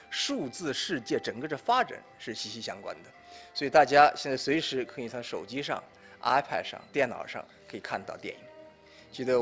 数字世界整个的发展是息息相关的。所以大家现在随时可以从手机上、iPad 上、电脑上可以看到电影。记得